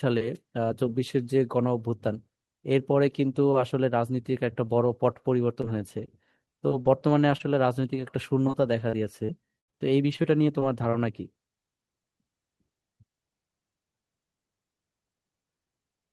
সালে চব্বিশের যে গণ অভ্যুত্থান এরপরে কিন্তু আসলে রাজনীতির একটা বড় পট পরিবর্তন হয়েছে তো বর্তমানে আসলে রাজনৈতিক একটা শূন্যতা দেখা দিয়েছে তো এই বিষয়টা নিয়ে তোমার ধারণা কি